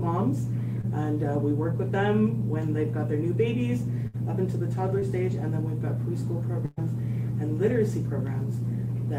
moms and uh, we work with them when they've got their new babies up until the toddler stage, and then we've got preschool programs and literacy programs that